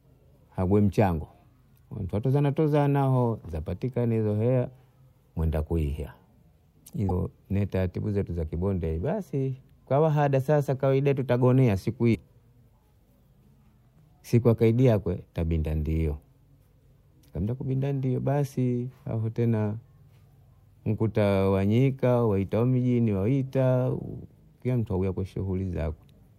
ague mchango twatozanatozana hao zapatikana hea hea mwenda kuihiia netataatibu zetu za kibondei basi kawa hada sasa kawaida tutagonea siku hiyo sikukawaidiakwe tabinda ndio, kama kubinda ndio basi avutena nkutawanyika wahita mjini wahita nke mtu ahuya ku shughuli zake